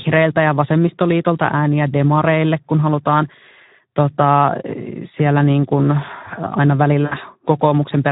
vihreiltä ja vasemmistoliitolta ääniä demareille, kun halutaan tota, siellä niin kuin aina välillä kokoomuksen